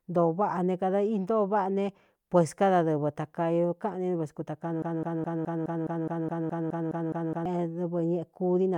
ntōo váꞌā ne kada í ntōo váꞌā ne pues káda dɨvɨ takaai káꞌne vs kutakanu ñēꞌe dɨvɨ ñeꞌ kudí